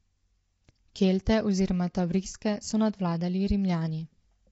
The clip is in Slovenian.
Kelte oziroma Tavriske so nadvladali Rimljani.